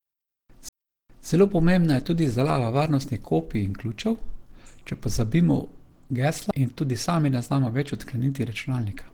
Zelo pomembna je tudi izdelava varnostnih kopij in ključev, če pozabimo gesla in tudi sami ne znamo več odkleniti računalnika.